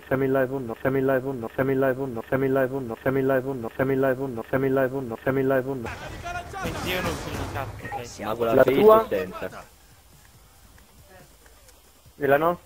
Io non sono in okay. Siamo. Ma con la, la tua? senza. E la nostra?